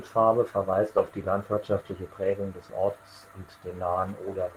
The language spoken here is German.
Grundfarbe verweist auf die landwirtschaftliche Prägung des Ortes und den nahen Oderwald.